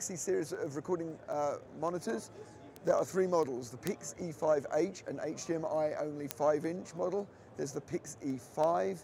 series of recording uh, monitors, there are three models, the PIX-E5H, an HDMI only 5-inch model. There's the PIX-E5,